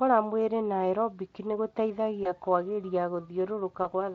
mwĩri na aerobic nĩgũteithagia kũagĩria gũthiũrũruka kwa